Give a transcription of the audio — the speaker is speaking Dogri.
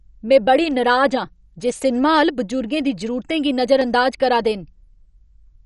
में बड़ी नराज आं जे सिनमा हाल बजुर्गें दी जरूरतें गी नजरअंदाज करा दे न।